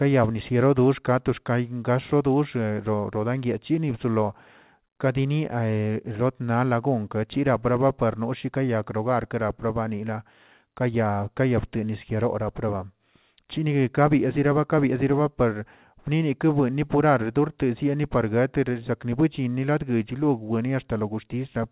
uab nisyero bdox to xkayin yendo dox yechini bsolo kadini hee nalagonke yirapraba parnosheyigrakorgakra abuaniba baya kayag teniskə ora proba chini yezi nidikerabua yuba parə yini kwini purar purki sieni parguet rsakebuchinigak guch guewini axtakawak tisna